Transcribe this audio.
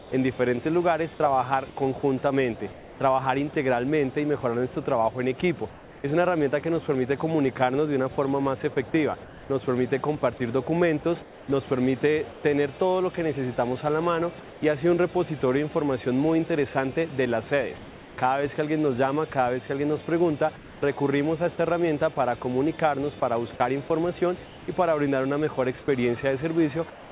en diferentes lugares, trabajar conjuntamente, trabajar integralmente y mejorar nuestro trabajo en equipo. Es una herramienta que nos permite comunicarnos de una forma más efectiva, nos permite compartir documentos, nos permite tener todo lo que necesitamos a la mano y ha un repositorio de información muy interesante de las sedes. Cada vez que alguien nos llama, cada vez que alguien nos pregunta, recurrimos a esta herramienta para comunicarnos, para buscar información y para brindar una mejor experiencia de servicio